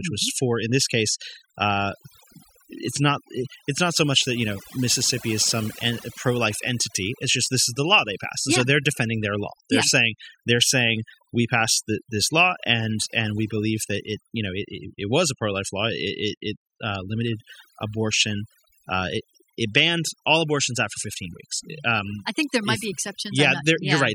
which mm-hmm. was for in this case. Uh, it's not it's not so much that you know Mississippi is some en- pro life entity. It's just this is the law they passed, and yeah. so they're defending their law. They're yeah. saying they're saying we passed the, this law, and and we believe that it you know it, it, it was a pro life law. It it, it uh, limited abortion. Uh, it it banned all abortions after 15 weeks. Yeah. Um, I think there might if, be exceptions. Yeah, not, there, yeah, you're right.